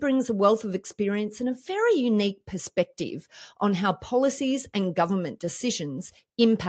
brings a wealth of experience and a very unique perspective on how policies and government decisions impact